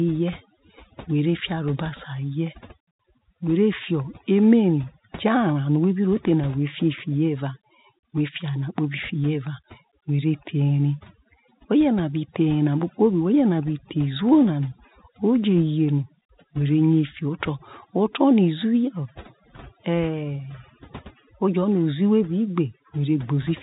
hie who re fi arobasa hie who re fi emeri ja areo who bi ro the na who ve ife fi hie evoo who ve the ri who fe nabe the izo na who ve ye fiho otio̱ o fe ro no ozi who bi gbe who who veerigbe ozi